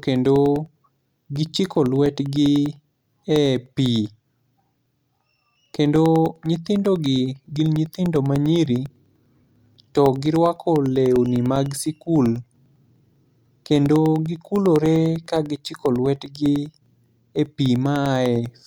kendo gichiko lwetgi e pi, kendo nyithindogi gin nyithindo manyiri to girwako lewni mag skul, kendo gikulore ka gichiko lwetgi e pi ma aye